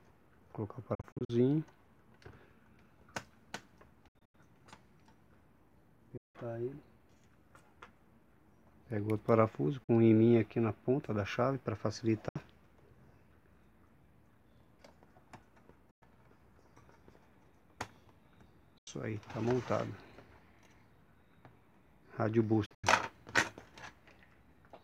Vou colocar o parafusinho. Apertar ele. Pego outro parafuso com um imim aqui na ponta da chave para facilitar. Isso aí, tá montado. Rádio booster.